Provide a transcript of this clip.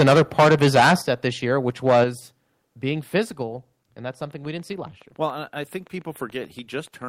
another part of his asset this year, which was being physical, and that's something we didn't see last year. Well, I think people forget he just turned